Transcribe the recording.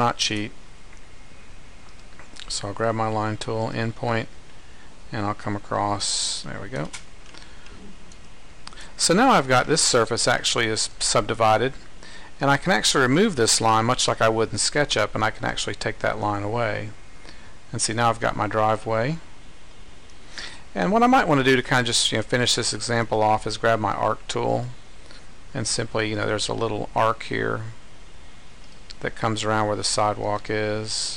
not cheat. So I'll grab my line tool, endpoint, and I'll come across, there we go. So now I've got this surface actually is subdivided and I can actually remove this line much like I would in SketchUp and I can actually take that line away. And see now I've got my driveway and what I might want to do to kind of just you know, finish this example off is grab my arc tool and simply, you know, there's a little arc here that comes around where the sidewalk is.